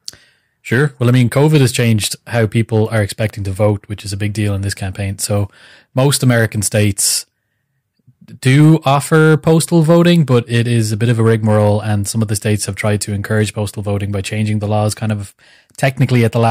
Sure. Well, I mean, COVID has changed how people are expecting to vote, which is a big deal in this campaign. So, most American states do offer postal voting, but it is a bit of a rigmarole. And some of the states have tried to encourage postal voting by changing the laws kind of technically at the